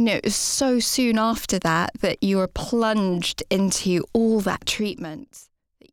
know, so soon after that that you are plunged into all that treatment that